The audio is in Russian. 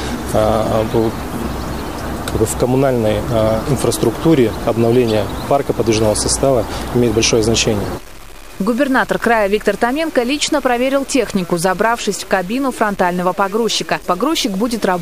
а, а, в коммунальной а, инфраструктуре обновление парка подвижного состава имеет большое значение. Губернатор края Виктор Томенко лично проверил технику, забравшись в кабину фронтального погрузчика. Погрузчик будет